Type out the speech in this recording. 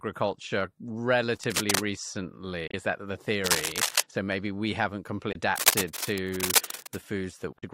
agriculture relatively recently. Is that the theory? So maybe we haven't completely adapted to the foods that to